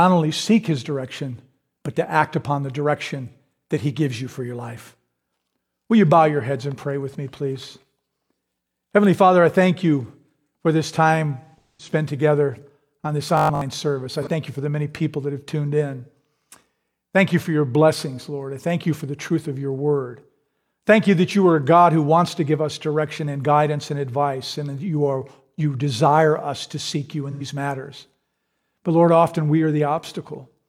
not only seek his direction, but to act upon the direction that he gives you for your life. Will you bow your heads and pray with me, please? Heavenly Father, I thank you for this time we can spend together on this online service. I thank you for the many people that have tuned in. Thank you for your blessings, Lord. I thank you for the truth of your word. Thank you that you are a God who wants to give us direction and guidance and advice, and that you, are, you desire us to seek you in these matters. But Lord, often we are the obstacle.